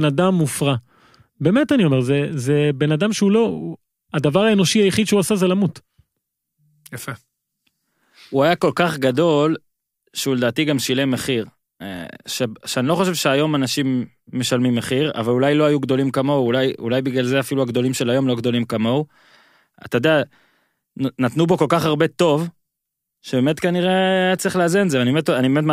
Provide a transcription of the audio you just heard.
אדם מופרע. באמת אני אומר, זה, זה בן אדם שהוא לא... הדבר האנושי היחיד שהוא עשה זה למות. יפה. הוא היה כל כך גדול, שהוא לדעתי גם שילם מחיר. אה, ש... שאני לא חושב שהיום אנשים משלמים מחיר, אבל אולי לא היו גדולים כמוהו, אולי, אולי בגלל זה אפילו הגדולים של היום לא גדולים כמוהו. אתה יודע, נתנו בו כל כך הרבה טוב, שבאמת כנראה היה צריך לאזן את זה, ואני באמת, אני באמת